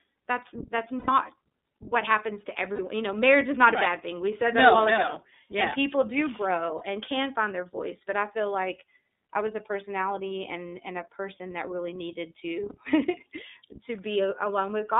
that's, that's not what happens to everyone. You know, marriage is not right. a bad thing. We said that no, a while no. ago. Yeah. And people do grow and can find their voice. But I feel like I was a personality and and a person that really needed to to be alone with